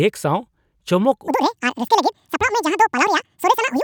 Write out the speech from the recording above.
cake ᱥᱟᱶ ᱪᱚᱢᱚᱠ ᱩᱫᱩᱜ ᱨᱮ ᱟᱨ ᱨᱟᱹᱥᱠᱟᱹᱭ ᱞᱟᱹᱜᱤᱫ ᱥᱟᱯᱲᱟᱜ ᱢᱮ ᱡᱟᱦᱟ ᱫᱚ ᱯᱟᱞᱟᱣ ᱨᱮᱭᱟᱜ ᱥᱚᱨᱮᱥ ᱟᱱᱟᱜ ᱦᱩᱭᱩᱜᱼᱟ